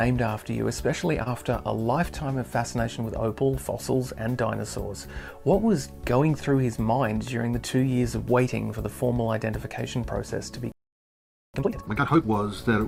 named after you, especially after a lifetime of fascination with opal, fossils, and dinosaurs. What was going through his mind during the two years of waiting for the formal identification process to be completed? My gut hope was that it